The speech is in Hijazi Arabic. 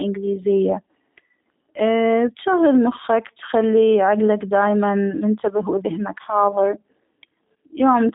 الإنجليزية ، اا- تشغل مخك تخلى عقلك دايماً منتبه وذهنك حاضر ، يوم